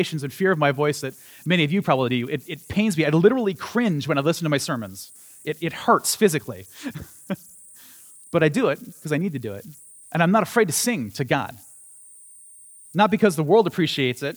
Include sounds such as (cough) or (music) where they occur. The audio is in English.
and fear of my voice that many of you probably do. It, it pains me. I literally cringe when I listen to my sermons, it, it hurts physically. (laughs) but I do it because I need to do it. And I'm not afraid to sing to God. Not because the world appreciates it